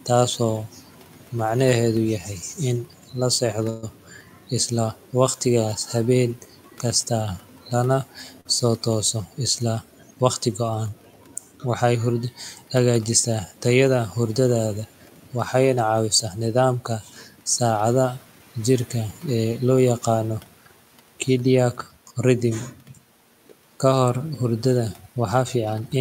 ah—taasoo macnaheedu yahay in la seexdo isla waqtigaas habeen kasta lana soo tooso isla waqti go'an—waxay hagaajisaa tayada hurdada waxayna caawisaa nidaamka saacadda jirka ee loo yaqaan circadian rhythm. Kahor hurdada, waxaa fiican